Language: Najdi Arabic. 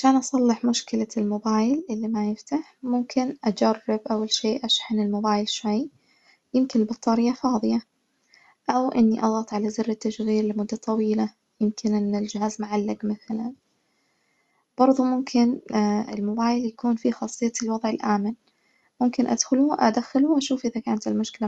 أصلح مشكلة الموبايل اللي ما يفتح ممكن أجرب أول شي أشحن الموبايل شوي يمكن البطارية فاظية، أو إني أضغط على زر التشغيل لمدة طويلة ممكن إن الجهاز معلق مثلاً، بردو ممكن الموبايل يكون فيه خاصية الوضع الآمن ممكن أدخله- أدخلّوا أشوف إذا كانت المشكلة